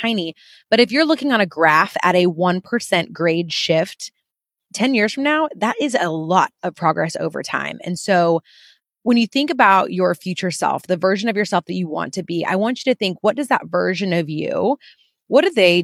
tiny. But if you're looking on a graph at a 1% grade shift 10 years from now, that is a lot of progress over time. And so when you think about your future self, the version of yourself that you want to be, I want you to think what does that version of you what do they